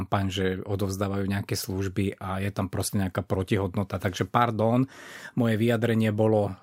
kampaň, že odovzdávajú nejaké služby a je tam proste nejaká protihodnota. Takže pardon, moje vyjadrenie bolo e,